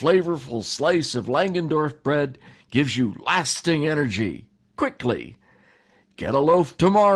flavorful slice of Langendorf bread gives you lasting energy quickly. Get a loaf tomorrow.